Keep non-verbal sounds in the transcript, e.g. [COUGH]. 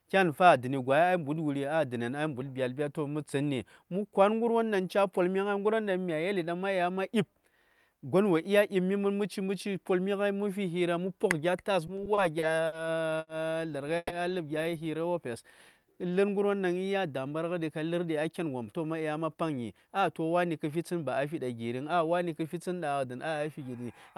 Kyan fa? dənni gwai a yi mbud wuri? Ah, dənnen a yi mbud byatl-byatl. To mə tsəni mə kwa:n gərwon ɗaŋ ca: polmighai, gərwon ɗaŋ mya yeli ɗaŋ ma ɗya ma di:p. Gwon wo ɗya di:p mi mən, ma ci-ma ci polmi ghai, mə fi hira, mə pok gya ta:s, mə wa: gya [HESITATION] zlar a ləb gya hira wopes. Idan gərwon ɗaŋ ya dambargə ɗi ka lə:r ɗi a ken wopm to ma ɗya ma paŋni, ah to wa:ni kə fi tsən ba a fi ɗa gi:rin-ah wa:ni ke fi tsən ɗaghə dən a fi ɗa gi:ri-ah